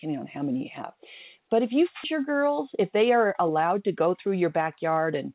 depending on how many you have but if you free your girls if they are allowed to go through your backyard and